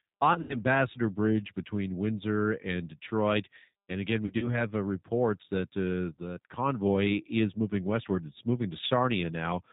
on the Ambassador Bridge between Windsor and Detroit. And again, we do have reports that the convoy is moving westward. It's moving to Sarnia now